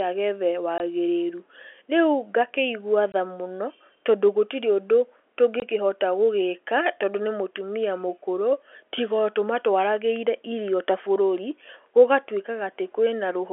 agethe wagĩrĩru. Rĩu ngakĩigua tha mũno, tondũ gũtirĩ ũndũ tũngĩkĩhota gũgĩka, tondũ nĩ mũtumia mũkũrũ, tiga o tũmatwarĩire irio tabũrũri, gũgatuĩkaga atĩ kwĩna